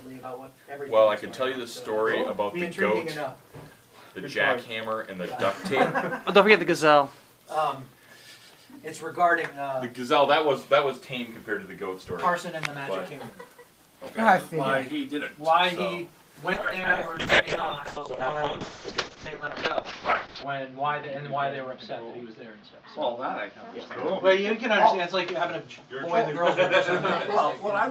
about what everything. Well, I can tell you on, the so- story about the goat, enough. the jackhammer, and the duct tape. Oh, don't forget the gazelle. Um, It's regarding uh, The gazelle that was that was tame compared to the goat story. Carson and the Magic But- Kingdom. Okay. I Why he didn't. Why So, he went All right, there or maybe not, but So have why fun they let him go. Right. When, why, and why they were upset that he was there and stuff. So- All that I can understand. Well, you can understand, it's like having a boy and the girls. Well, what I